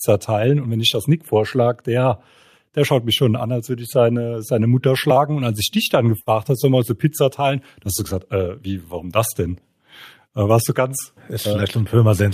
teilen. Und wenn ich das Nick vorschlage, der, der schaut mich schon an, als würde ich seine, seine Mutter schlagen. Und als ich dich dann gefragt habe, soll man so Pizza teilen, da hast du gesagt, äh, wie, warum das denn? Äh, warst du ganz. Ist äh, vielleicht äh, ein Firma-Sensler-Ding.